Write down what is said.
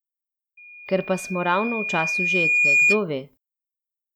Ker pa smo ravno v času žetve, kdo ve?